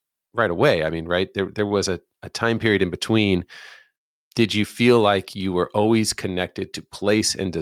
right away. I mean, right there there was a, a time period in between did you feel like you were always connected to place and